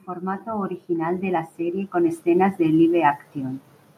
formato original de la serie con escenas de Live-Action.